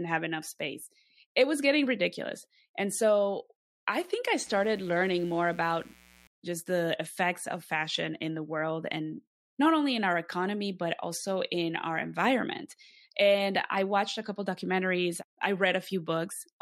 have enough space. It was getting ridiculous. And so I think I started learning more about just the effects of fashion in the world and not only in our economy, but also in our environment. And I watched a couple documentaries, I read a few books